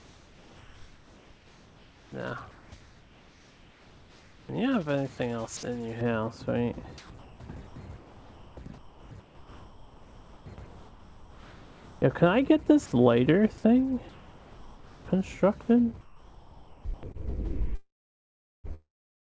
No. And you have anything else in your house, right? Yeah. can I get this lighter thing constructed?